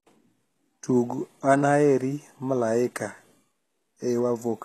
tug aneheri malaika e wavokali